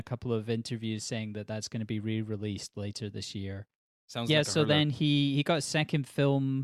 couple of interviews saying that that's going to be re-released later this year. Sounds yeah. Like so then he he got second film